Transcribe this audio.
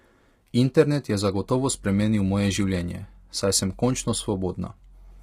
Internet je zagotovo spremenil moje življenje, saj sem končno svobodna.